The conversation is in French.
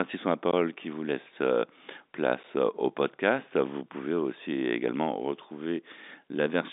artistes la parole qui vous laisse euh, place euh, au podcast. Vous pouvez aussi également retrouver la version